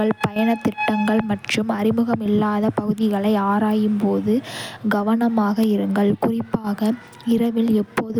பயணத் திட்டங்கள், மற்றும் அறிமுகமில்லாத பகுதிகளை ஆராயும்போது கவனமாக இருங்கள், குறிப்பாக இரவில்; எப்போதும்